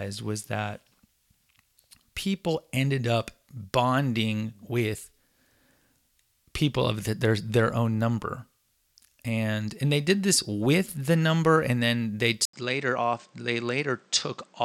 was that people ended up bonding with people of the, their their own number and and they did this with the number and then they t- later off they later took